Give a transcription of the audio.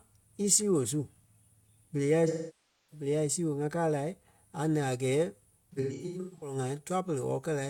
í zii woo su. Berei ya í berei ya í sii woo ŋa káa la a lɛ́ a gɛɛ berei ínûa pɔlɔ-ŋai tûɛ-pere e wɔ́lɔ kɛ lai